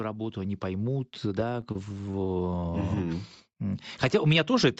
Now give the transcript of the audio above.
работу, они поймут, да, в... Угу. Хотя у меня тоже это